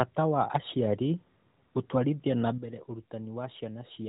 Bata wa Aciari Gũtwarithia na Mbere Ũrutani wa Ciana